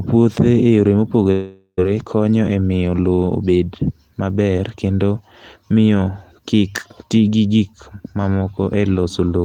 puothe e yore mopogore opogore konyo e miyo lowo obed maber kendo miyo kik ti gi gik mamoko e loso